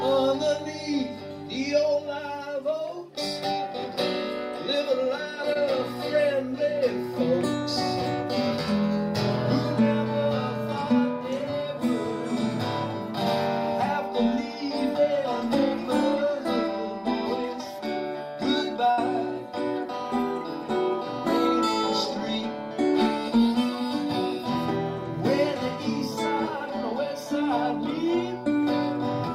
me.